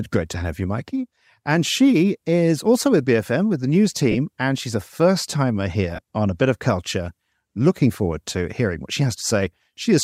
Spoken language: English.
great to have you, Mikey. And she is also with BFM with the news team, and she's a first timer here on a bit of culture. Looking forward to hearing what she has to say. She is